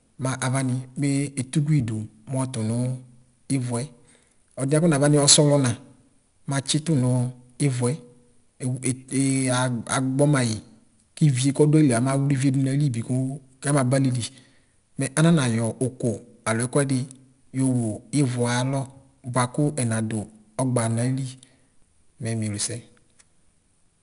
mavani metʋgʋidɔ mɔtʋ nʋ ɩvʋɛ ɔdini akɔnavani ɔsɔwlɔna matsitʋ nʋ lvʋɛ agbɔmayi kivie kɔdʋ ayila madʋ wɩe dʋwʋ ayili bikʋ kɛmaba alili ananays okʋ alo ekʋɛde yowʋ ɩvuɛ alɔ bʋakʋ ɛnadɔ ɔgba nayɛle mɛ miewleɔɛ.